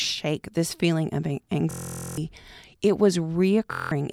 shake this feeling of anxiety. It was reoccurring,